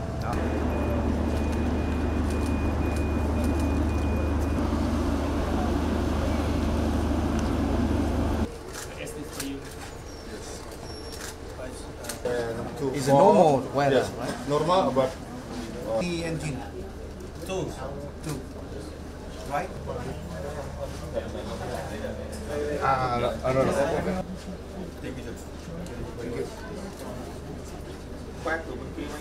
to It's a normal weather, yes. right? Normal, but... Uh, engine. Two. Two. Right? Uh, no, no, no. Thank you, Thank you. kia